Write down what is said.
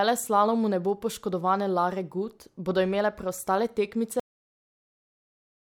veleslalomu ne bo poškodovane Lare Gut, bodo imele preostale tekmice